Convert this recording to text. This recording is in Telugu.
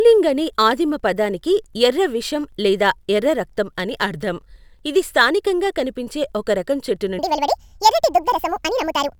మౌలింగ్ అనే ఆదిమ పదానికి ఎర్ర విషం లేదా ఎర్ర రక్తం అని అర్ధం, ఇది స్థానికంగా కనిపించే ఒక రకం చెట్టు నుండి వెలువడే ఎర్రటి దుగ్ధ రసము అని నమ్ముతారు.